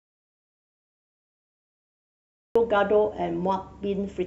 Gado and Mung Bean